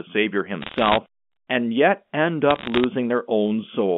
Savior Himself, and yet end up losing their own souls.